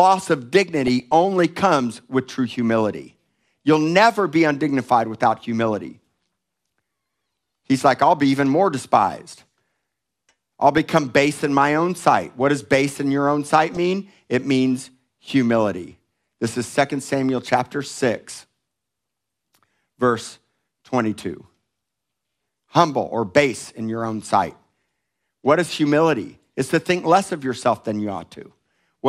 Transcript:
loss of dignity only comes with true humility. You'll never be undignified without humility. He's like, I'll be even more despised. I'll become base in my own sight. What does base in your own sight mean? It means humility. This is 2 Samuel chapter 6, verse 22. Humble or base in your own sight. What is humility? is to think less of yourself than you ought to.